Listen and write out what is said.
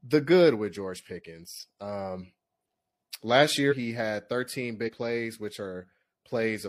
The good with George Pickens. Um, last year, he had 13 big plays, which are plays